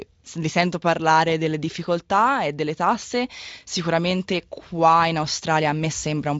li sento parlare delle difficoltà e delle tasse. Sicuramente qua in Australia a me sembra un